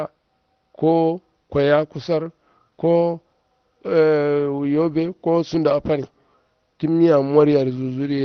ko kwaya kusar, ko yobe ko sude apani, tin mi yar mwari yar zur zuri